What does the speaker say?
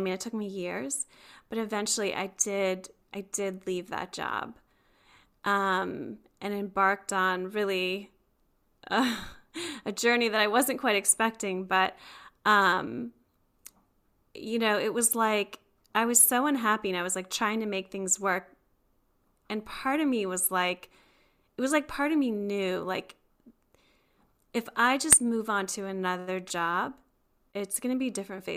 mean, it took me years, but eventually I did, I did leave that job um, and embarked on really uh, a, a, journey that I wasn't quite expecting. But, um, you know, it was like I was so unhappy and I was like trying to make things work. And part of me was like, it was like part of me knew, like, if I just move on to another job, it's going to be different